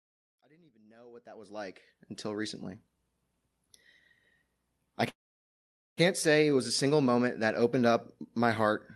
I didn't even know what that was like until recently. I can't say it was a single moment that opened up my heart